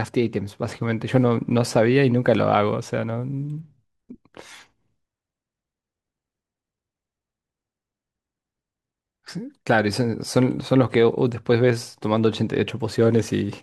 crafté ítems, básicamente. Yo no, no sabía y nunca lo hago, o sea, no... sí, Claro, y son, son, son los que uh, después ves tomando 88 pociones y,